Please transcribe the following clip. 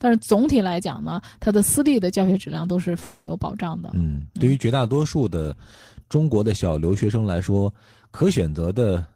但是总体来讲呢，它的私立的教学质量都是有保障的。嗯，对于绝大多数的中国的小留学生来说，可选择的